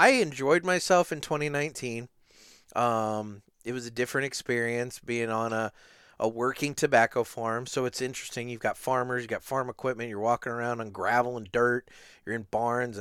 I enjoyed myself in 2019. Um, it was a different experience being on a a working tobacco farm. So it's interesting. You've got farmers, you've got farm equipment, you're walking around on gravel and dirt, you're in barns